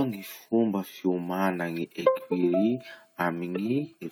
gny fomba fiomanan'ny écureuils amin'ny